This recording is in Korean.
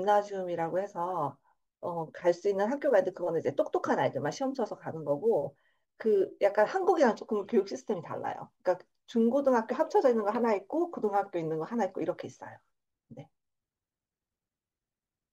김나지움이라고 해서, 어, 갈 수 있는 학교가 있는데, 그거는 이제 똑똑한 아이들만 시험 쳐서 가는 거고, 그 약간 한국이랑 조금 교육 시스템이 달라요. 그러니까 중고등학교 합쳐져 있는 거 하나 있고, 고등학교 있는 거 하나 있고, 이렇게 있어요. 네,